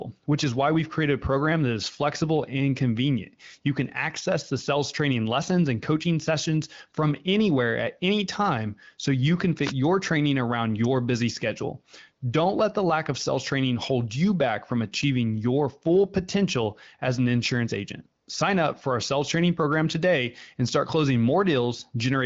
which is why we've created a program that is flexible and convenient. You can access the sales training lessons and coaching sessions from anywhere at any time so you can fit your training around your busy schedule. Don't let the lack of sales training hold you back from achieving your full potential as an insurance agent. Sign up for our sales training program today and start closing more deals, generating